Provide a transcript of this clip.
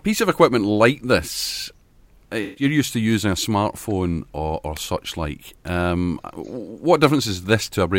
piece of equipment like this if you're used to using a smartphone or, or such like, um, what difference is this to a braille